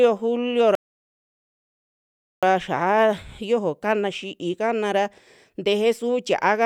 julio ra xia yojo kana xii'i kanara teje su tia'a kaa,